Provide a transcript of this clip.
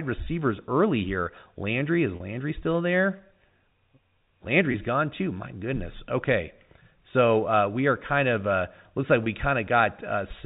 receivers early here. Landry is Landry still there? Landry's gone too. My goodness. Okay, so uh, we are kind of uh, looks like we kind of got uh,